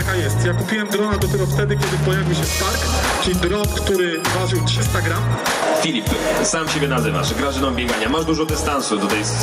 jaka jest. Ja kupiłem drona dopiero wtedy, kiedy pojawił się Spark Czyli drog, który ważył 300 gram. Filip, sam siebie nazywasz grażyną biegania. Masz dużo dystansu do tej,